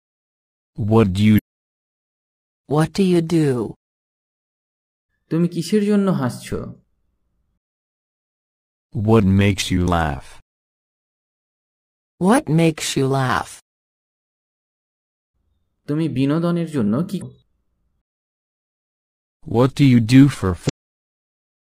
What do you What do you do? তুমি কিসের জন্য হাসছো What makes you laugh? What makes you laugh? তুমি বিনোদনের জন্য কি What do you do for